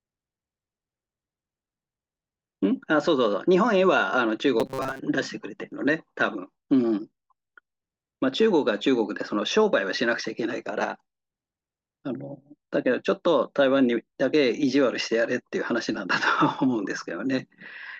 んあ、そうそうそう。日本へは、あの、中国は出してくれてるのね、多分。うん。まあ、中国は中国で、その商売はしなくちゃいけないから、あの、だけどちょっと台湾にだけ意地悪してやれっていう話なんだとは思うんですけどね。